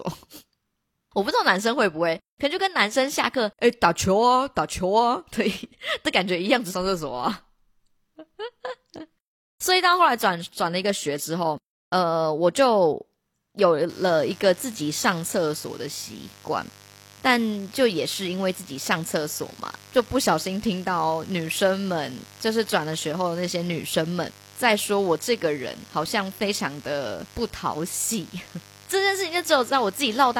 我不知道男生会不会，可能就跟男生下课哎打球啊打球啊，对的感觉一样，只上厕所啊。所以到后来转转了一个学之后，呃，我就有了一个自己上厕所的习惯，但就也是因为自己上厕所嘛，就不小心听到女生们，就是转了学后的那些女生们。再说我这个人好像非常的不讨喜，这件事情就只有在我自己落